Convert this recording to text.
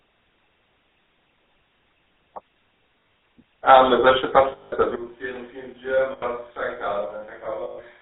Ah, mas acho que você está certa, viu? Porque no fim do dia é um barato que sai caro, né? Você acaba.